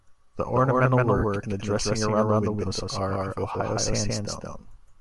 The ornamental work and the dressing round the windows are of Ohio sandstone.